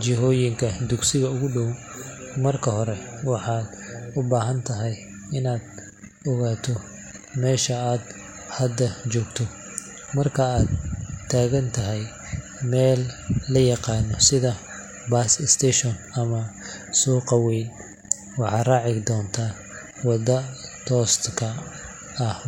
jihooyinka dugsiga ugu dhow, marka hore waxaad u baahan tahay inaad ogaato meesha aad hadda joogto. Marka aad taagan tahay meel la yaqaan sida bus station ama suuqa weyn, waxaad raaci doontaa waddada tooska ah